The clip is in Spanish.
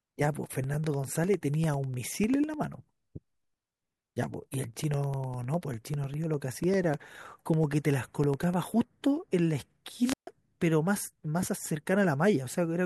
Ya, pues Fernando González tenía un misil en la mano. Ya, po, y el chino, no, pues el chino Río lo que hacía era como que te las colocaba justo en la esquina, pero más, más cercana a la malla, o sea, que era